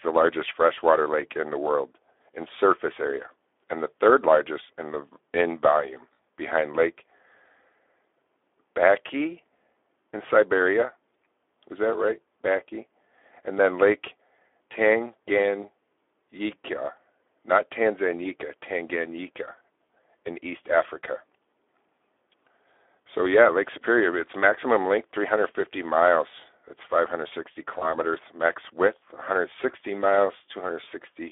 the largest freshwater lake in the world in surface area and the third largest in the in volume behind Lake Baki in Siberia. Is that right? Baki? And then Lake Tanganyika, not Tanzania, Tanganyika in East Africa. So yeah, Lake Superior, its maximum length 350 miles. That's 560 kilometers. Max width 160 miles, 260